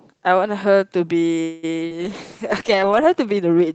I want her to be okay I want her to be in a red